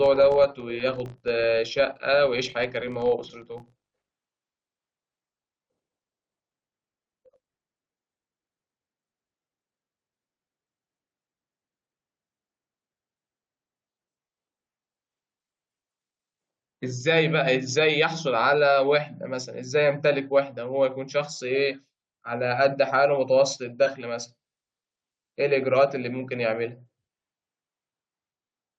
دوت وياخد آه، شقة ويعيش حياة كريمة هو وأسرته ازاي بقى ازاي يحصل على وحدة مثلا ازاي يمتلك وحدة وهو يكون شخص ايه على قد حاله متوسط الدخل مثلا ايه الإجراءات اللي ممكن يعملها